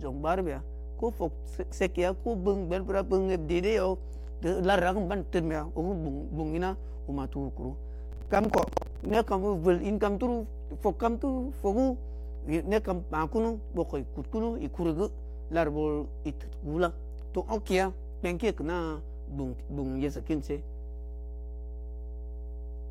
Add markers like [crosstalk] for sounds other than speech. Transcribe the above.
zong gbarubeya ko fog seg-seg keya ko gbong gbaad bura o gbong yed dei dei you te lari da kin ban tedn beya o geu gboung-gboung ina beu ma tu keu kuru kam koh neb geu beu vel in kam turu gog kam turu fogu [hesitation] neb kam makunu boo kou i kud kunu i kuri geu lari boo ited keu wula teu ogkeya kpeng keuna gboung-gboung yesi keun se